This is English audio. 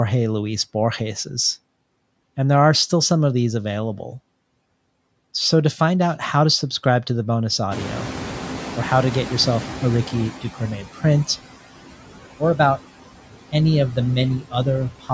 Jorge Luis Borges's, and there are still some of these available. So to find out how to subscribe to the bonus audio, or how to get yourself a Rikki Ducornet print, or about any of the many other